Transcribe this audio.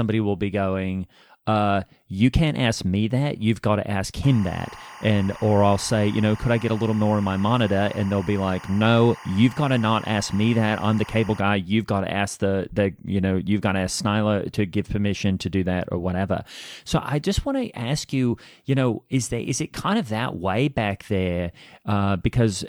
somebody will be going, uh, you can't ask me that. You've got to ask him that. And, or I'll say, you know, could I get a little more in my monitor? And they'll be like, no, you've got to not ask me that. I'm the cable guy. You've got to ask the, the, you know, you've got to ask Snyler to give permission to do that or whatever. So I just want to ask you, you know, is there, is it kind of that way back there? Uh, because